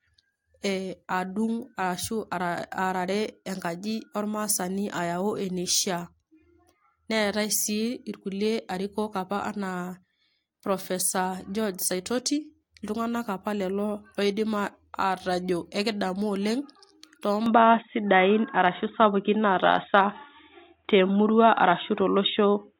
adung' arashu aarare enkaji ormaasani ayau eneishaa. Neatai sii inkulie arikok anaa Prof George Saitoti, iltung'ana opa lelo oidim atajo ekidemu oleng' too imbaa sidain arashu sapukin nataasa ye emurua arashu tolosho